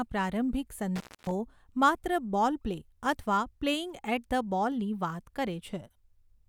પ્રારંભિક સંદર્ભો માત્ર 'બૉલ પ્લે' અથવા 'પ્લેઇંગ એટ ધ બૉલ'ની વાત કરે છે.